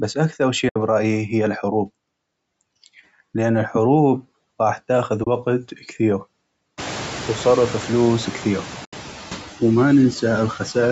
بس اكثغ شي برأيي هي الحروب ، لأن الحروب غاح تاخذ وقت كثيغ وصرف. فلوس كثيغ وما ننسى الخسائر